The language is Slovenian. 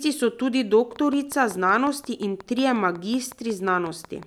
so tudi doktorica znanosti in trije magistri znanosti.